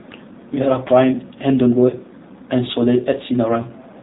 MeraPrime Hendon Road and Soleil at Sinaran